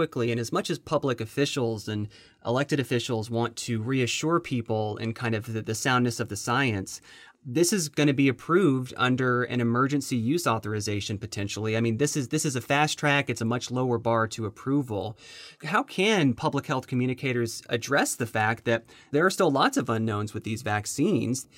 quickly, and as much as public officials and elected officials want to reassure people in kind of the, the soundness of the science, this is going to be approved under an emergency use authorization potentially. I mean, this is this is a fast track, it's a much lower bar to approval. How can public health communicators address the fact that there are still lots of unknowns with these vaccines?